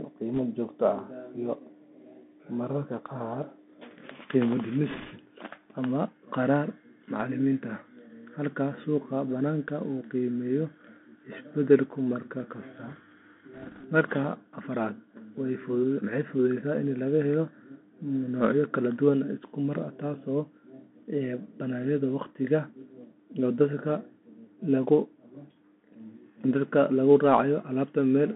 qiime joogto ah iyo mararka qaar qiimo dhimis rasmi ah, iyadoo lagu iibsado barnaamijyo ama kaararka macaamiisha halka suuqa bannaanka uu qiimuhu isbedbedelo mar kasta. Marka afraad, waxay fududahay in laga helo noocyo kala duwan oo isku mar ah, taasoo badbaadineysa waqtiga iyo dadaalka lagu raadinayo alaabta meelo kala